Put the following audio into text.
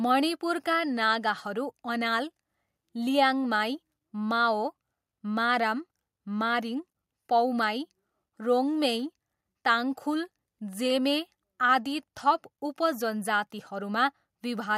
मणिपुरका नागाहरू अनाल, लिआङ्माई, माओ, मारम, मारिङ, पौमाई, रोङ्मेई, ताङ्खुल, जेमे, आदि थप उप जनजातिहरूमा विभाजित